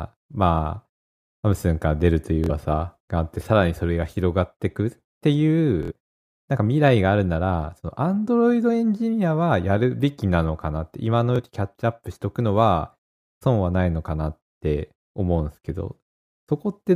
まあ、アムスンから出るという噂があって、さらにそれが広がってくっていう、なんか未来があるなら、そのアンドロイドエンジニアはやるべきなのかなって、今のうちキャッチアップしとくのは損はないのかなって思うんですけど、そこって